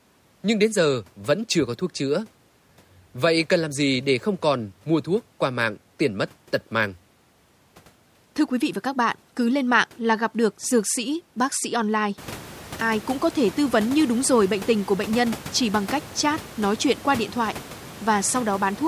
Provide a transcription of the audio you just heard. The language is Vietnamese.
nhưng đến giờ vẫn chưa có thuốc chữa. Vậy cần làm gì để không còn mua thuốc qua mạng tiền mất tật mang? Thưa quý vị và các bạn, cứ lên mạng là gặp được dược sĩ, bác sĩ online, Ai cũng có thể tư vấn như đúng rồi bệnh tình của bệnh nhân chỉ bằng cách chat, nói chuyện qua điện thoại và sau đó bán thuốc